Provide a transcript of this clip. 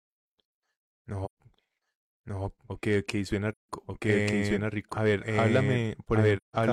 No, ok, ok, suena rico. Eh, a ver, háblame, por ejemplo,